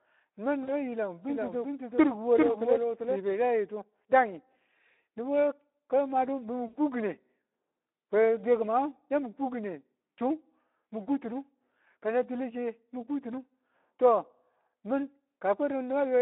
ngu tayi yi̱lang bi̱nti̱tu turkubu we lo ki̱tule ki yibe yilaritu nibu ka madu min ku kine we dwiyeki man ngu bemi kukine. Chun mi kutidu ka nantile chiye mi kutinu to min ka kwedu niba